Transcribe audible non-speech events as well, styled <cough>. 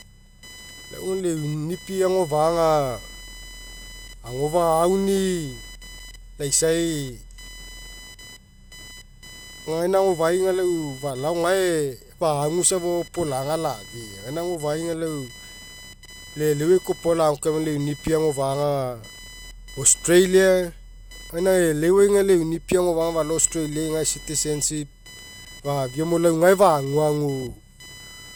<noise> lau aga lau eu nipi agofa'a, agofa'a auni'i laisai. Gaina agofa'ai aga. Lau falao gae fagu safa o'opolagalafia gaina agofa'ai aga lau- lau- eleuai kopoga la'agaukae aga lau eu nipi agafa'a aga australia gaina lau eleuai aga lau eu nipi agofa'a aga falao australiai gae citizenship fafiamo lau gae faguagu.